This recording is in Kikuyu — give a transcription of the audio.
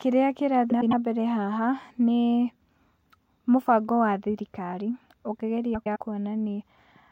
kĩrĩa kĩrathiĩ na mbere haha nĩ mũbango wa thirikari ũkĩgeria